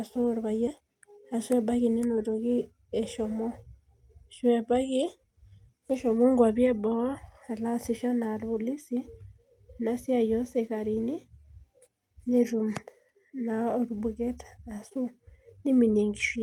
ashu orpayian ashu ebaiki ninotoki eshomo. Ashu ebaiki, neshomo nkwapi eboo, aasisho enaa irpolisi, enasiai osikarini, netum naa orbuket ashu niminie enkishui